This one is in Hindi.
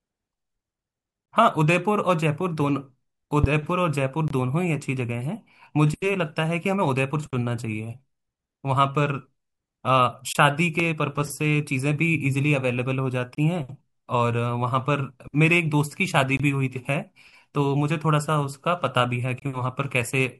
हाँ उदयपुर और जयपुर दोनों उदयपुर और जयपुर दोनों ही अच्छी जगह हैं मुझे लगता है कि हमें उदयपुर चुनना चाहिए वहाँ पर अ, शादी के पर्पज से चीज़ें भी इजीली अवेलेबल हो जाती हैं और अ, वहाँ पर मेरे एक दोस्त की शादी भी हुई थी है तो मुझे थोड़ा सा उसका पता भी है कि वहाँ पर कैसे